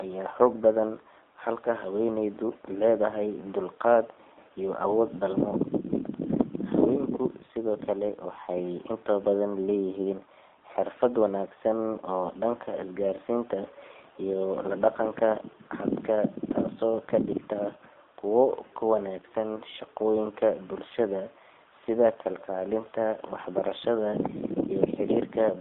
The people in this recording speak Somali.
ayaa xoog badan halka haweeneydu leedahay dulqaad iyo awood dhalmo haweenku sidoo kale waxay inta badan leeyihiin xirfad wanaagsan oo dhanka isgaarsiinta iyo la dhaqanka dadka taasoo ka dhigta kuwo ku wanaagsan shaqooyinka bulshada sida kalkaalinta, waxbarashada iyo xiriirka